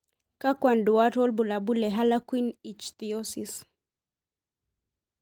Kakw nduat wobulabul le Harlequin ichthyosis?